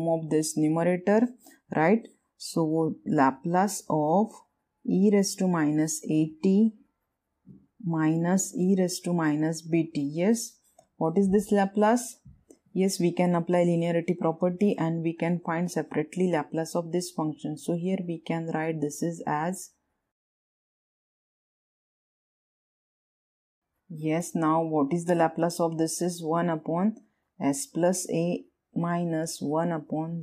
of this numerator, right? So Laplace of e raised to minus at minus e raised to minus bt. Yes, what is this Laplace? Yes, we can apply linearity property and we can find separately Laplace of this function. So here we can write this is as Yes, now what is the Laplace of this is 1 upon s plus a minus 1 upon